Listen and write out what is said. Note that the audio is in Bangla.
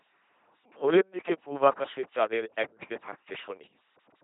ভোরের দিকে পূব আকাশে চাঁদের এক দিকে থাকছে শনি